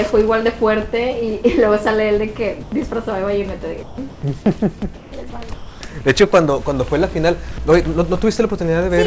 dejó igual de fuerte y, luego sale él de que disfrazaba de Bayonetta. De, hecho, cuando, cuando fue la final, ¿no, no, tuviste la oportunidad de ver